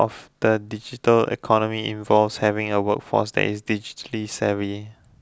of the digital economy involves having a workforce that is digitally savvy